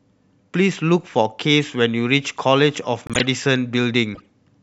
please look for Case when you reach College of Medicine Building